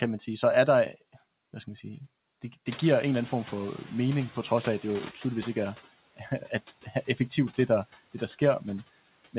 kan man sige, så er der, hvad skal man sige, det, det giver en eller anden form for mening, på trods af, at det jo tydeligvis ikke er, er, effektivt, det der, det der sker, men, men